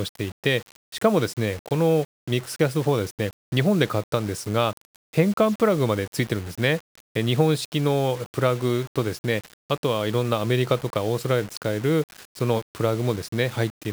していて、しかもですね、このミックスキャスト4ですね、日本で買ったんですが、変換プラグまでついてるんですね。日本式のプラグとですね、あとはいろんなアメリカとかオーストラリアで使えるそのプラグもですね、入ってい